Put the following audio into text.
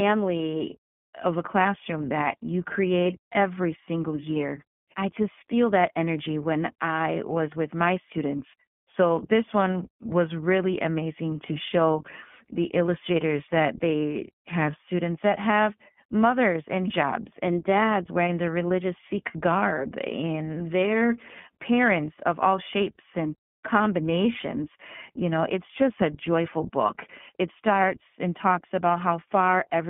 family of a classroom that you create every single year. I just feel that energy when I was with my students so this one was really amazing to show the illustrators that they have students that have mothers and jobs and dads wearing the religious Sikh garb and their parents of all shapes and combinations. You know, it's just a joyful book. It starts and talks about how far